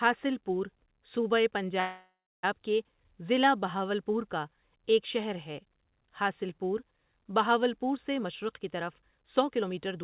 حاصل پور، صوبہ پنجاب کے ضلع بہاولپور کا ایک شہر ہے حاصل پور، بہاولپور سے مشرق کی طرف سو کلومیٹر